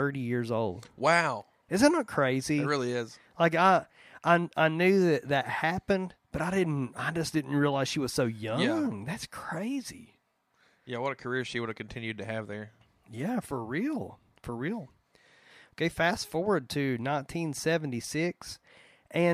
years old. Wow. Isn't that crazy? It really is. Like I, I, I knew that that happened, but I didn't. I just didn't realize she was so young. Yeah. That's crazy. Yeah, what a career she would have continued to have there. Yeah, for real, for real. Okay, fast forward to 1976, and